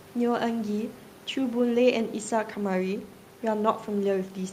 Neo Anngee Chew Boon Lay and Isa Kamari you are not familiar with these